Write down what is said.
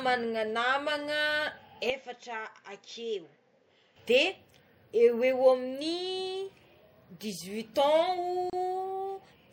manana namana efatra akeo de eoeo amign'ny dix huite ans o